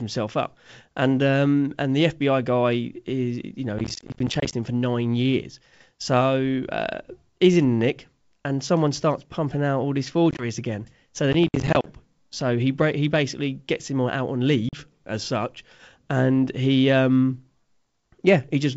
himself up. And um, and the FBI guy is you know he's he's been chasing him for nine years, so uh, he's in nick, and someone starts pumping out all these forgeries again. So they need his help. So he he basically gets him out on leave as such, and he um, yeah he just